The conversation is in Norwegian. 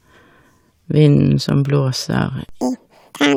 Vinden som blåser i trærne.